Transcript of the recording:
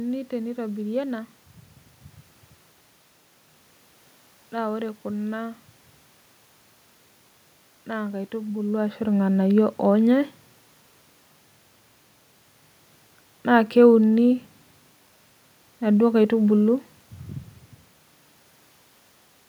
tenitobiri ena na ore kuna na nkaitubulu ashu irnganayio onyae na keuni naduo kaitubulu